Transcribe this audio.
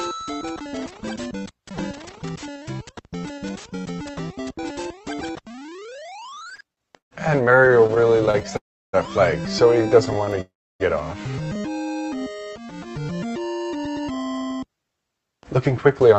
And Mario really likes that flag, so he doesn't want to get off. Looking quickly on